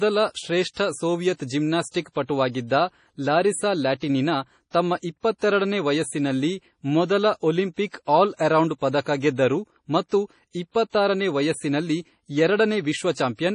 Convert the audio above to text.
ಮೊದಲ ಶ್ರೇಷ್ಠ Soviet gymnastic ಪಟುವಾಗಿದ್ದ ಲಾರಿಸಾ ಲ್ಯಾಟಿನಿನಾ ತಮ್ಮ ಇಪ್ಪತ್ತೆರಡನೇ ವಯಸ್ಸಿನಲ್ಲಿ ಮೊದಲ ಒಲಿಂಪಿಕ್ ಆಲ್ ಅರೌಂಡ್ ಪದಕ ಗೆದ್ದರು ಮತ್ತು ಇಪ್ಪತ್ತಾರನೇ ವಯಸ್ಸಿನಲ್ಲಿ ಎರಡನೇ ವಿಶ್ವ ಚಾಂಪಿಯನ್